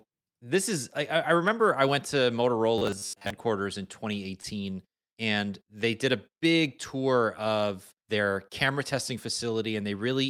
this is, I, I, remember I went to Motorola's headquarters in 2018 and they did a big tour of their camera testing facility and they really